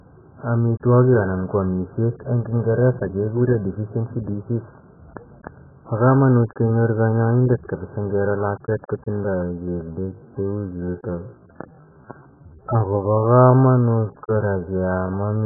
amitwogiik anan ko amishet eng' kingeresa kekure deficiency disease. Pa kamanuut kenyor kanyaindet kapsa ngiro lakweet kotindai keliek chu chutok. Ako pa kamanuut kora ke am